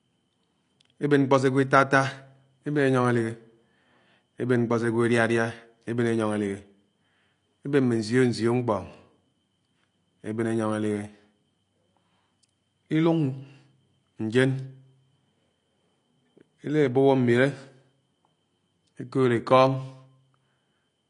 ebén nkpo sé ágwo etata ebèn enyongo elihé, èbén ñkpo se agwo àdiadia ebén ènyongo elihé, èbén m̃m̃é ñsió-nsió mkpọ ebén ényọngọ èlihé. Ilung njen ela ebówó mmilé ekoõd ekong